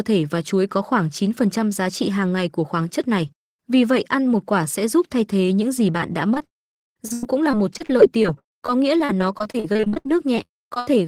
thể và chuối có khoảng 9% giá trị hàng ngày của khoáng chất này. Vì vậy ăn một quả sẽ giúp thay thế những gì bạn đã mất. Rượu cũng là một chất lợi tiểu, có nghĩa là nó có thể gây mất nước nhẹ, có thể